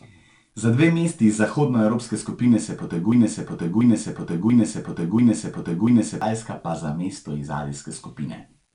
Za dve mesti iz zahodnoevropske skupine se potegujejo Tajska pa za mesto iz azijske skupine.